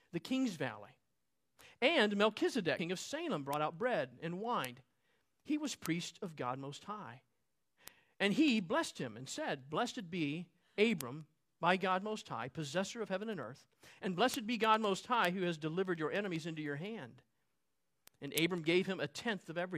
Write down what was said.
the king's valley. And Melchizedek, king of Salem, brought out bread and wine. He was priest of God Most High. And he blessed him and said, Blessed be Abram by God Most High, possessor of heaven and earth, and blessed be God Most High, who has delivered your enemies into your hand. And Abram gave him a tenth of